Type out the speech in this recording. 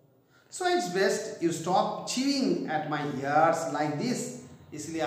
so it's best you stop chewing at my ears like this इसलिए